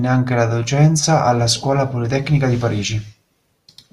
anche la docenza alla scuola politecnica di Parigi.